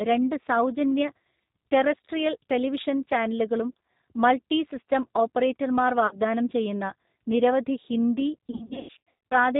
രണ്ട് സൗജന്യ terrestrial television ചാനലുകളും മൾട്ടി സിസ്റ്റം ഓപ്പറേറ്റർമാർ വാഗ്ദാനം ചെയ്യുന്ന നിരവധി ഹിന്ദി, ഇംഗ്ലീഷ്,